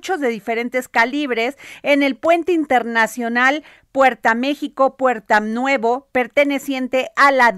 de diferentes calibres en el puente internacional Puerta México, Puerta Nuevo, perteneciente a la